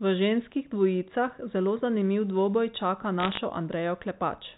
V ženskih dvojicah zelo zanimiv dvoboj čaka našo Andrejo Klepač.